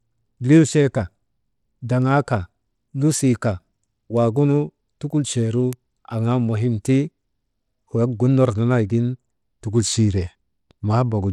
lirchee kan, daŋaa muhimti, wak gun ner nanaygin tukulchiire mahabagu